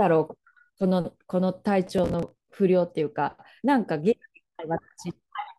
だろう、この、この体調の不良っていうか、なんか元気ない私、